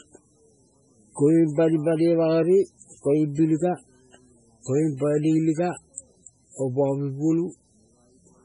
koiung pani pane gone, koiung pi iluga koiung paili iluga opa pi polu